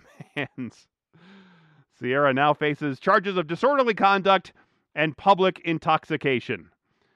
commands. Sierra now faces charges of disorderly conduct and public intoxication.